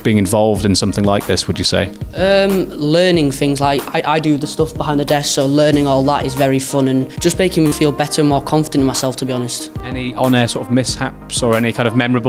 being involved in something like this? Would you say? Um, learning things like I, I do the stuff behind the desk, so learning all that is very fun and just making me feel better and more confident in myself. To be honest. Any on-air sort of mishaps or any kind of memorable